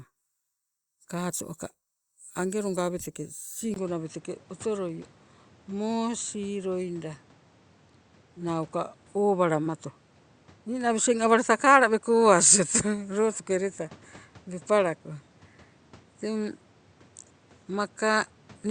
kaato aka ange longa sisingo naweteke otoloio, moosi loida nauka owalamato. Ninawis eng kala awaleta weko owas oto loutu leta lupalako, maka